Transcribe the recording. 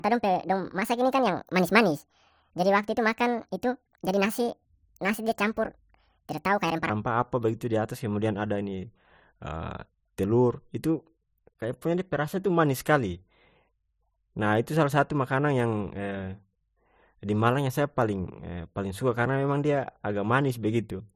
atau dong pe dong masak ini kan yang manis-manis jadi waktu itu makan itu jadi nasi- nasi dia campur tidak tau kaya rempah-rempah apa begitu di atas kemudian ada ini telur itu kaya punya dia pe rasa itu manis skali nah itu salah satu makanang yang di malang yang saya paling paling suka karna memang dia agak manis begitu.